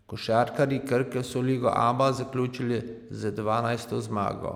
Košarkarji Krke so ligo Aba zaključili z dvanajsto zmago.